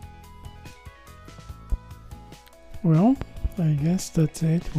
Well, I guess that's it for